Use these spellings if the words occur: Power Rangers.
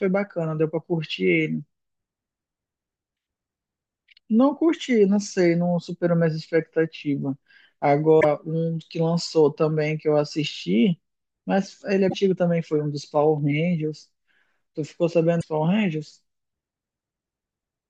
foi bacana, deu para curtir ele. Não curti, não sei, não superou minhas expectativas. Agora, um que lançou também que eu assisti, mas ele é antigo também, foi um dos Power Rangers. Tu ficou sabendo Power Rangers?